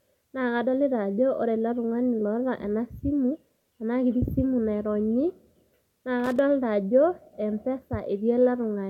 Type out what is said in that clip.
naa kadolta ajo ore eletung'ani loota enasimu, enakiti Simu naironyi naa kadolta ajo mpesa etii eletung'ani